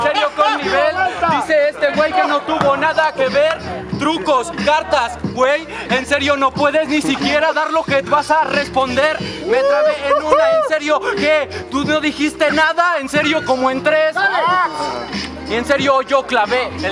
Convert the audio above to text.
serio, con nivel, dice este güey que no tuvo nada que ver trucos, cartas, güey. En serio, no puedes ni siquiera dar lo que vas a responder. Me trabé en una, en serio, ¿Qué? tú no dijiste nada, en serio, como en tres. Y en serio, yo clavé. El